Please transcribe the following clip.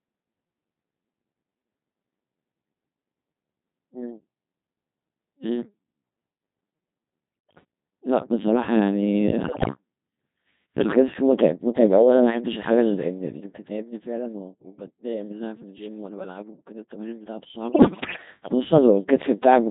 مم. مم. لا بصراحه يعني الكتف متعب متعب أوي أنا ما بحبش الحاجة اللي, اللي اللي بتتعبني فعلا و- وبتضايق منها في الجيم وأنا بلعبه وكده التمارين بتاعته صعبة خصوصا لو الكتف بتاعك